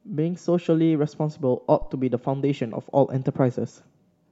being socially responsible ought to be the foundation of all enterprises